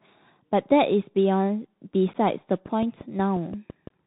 but that is beyond besides the point now